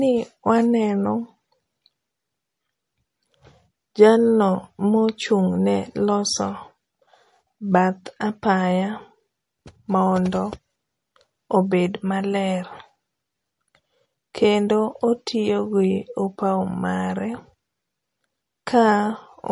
ni waneno jalno mochung' ne loso bath apaya mondo obed maler. Kendo otiyo gi opaw mare ka